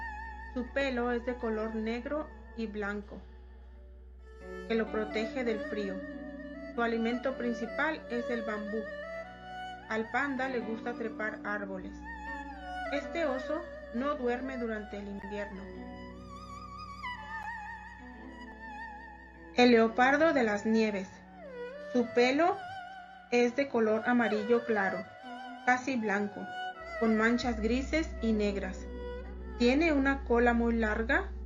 Su pelo es de color negro y blanco, que lo protege del frío. Su alimento principal es el bambú. Al panda le gusta trepar árboles. Este oso no duerme durante el invierno. El leopardo de las nieves. Su pelo es de color amarillo claro, casi blanco, con manchas grises y negras. Tiene una cola muy larga